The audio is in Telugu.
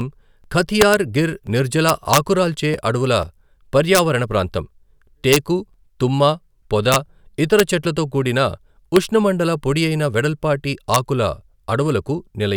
ఖతియార్ గిర్ నిర్జల ఆకురాల్చే అడవుల పర్యావరణ ప్రాంతం, టేకు, తుమ్మ పొద, ఇతర చెట్లతో కూడిన ఉష్ణమండల పొడియైన వెడల్పాటి ఆకుల అడవులకు నిలయం.